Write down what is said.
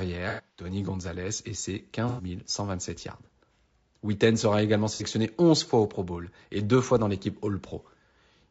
derrière Tony Gonzalez et ses 15 127 yards. Witten sera également sélectionné 11 fois au Pro Bowl et deux fois dans l'équipe All-Pro.